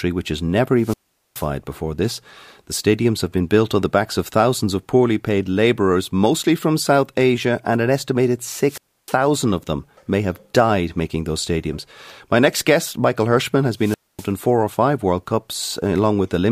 which has never qualified before this. The stadiums have been built on the backs of thousands of poorly paid labourers, mostly from South Asia, and an estimated 6,000 of them may have died making those stadiums. My next guest, Michael Hershman, has in four or five World Cups, uh, along with